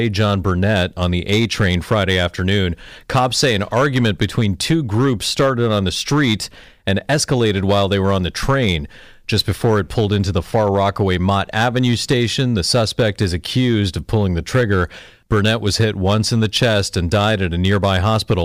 Jayjon Burnett on the A train Friday afternoon. Cops say an argument between two groups started on the street and escalated while they were on the train. Just before it pulled into the Far Rockaway Mott Avenue station, the suspect is accused of pulling the trigger. Burnett was hit once in the chest and died at a nearby hospital.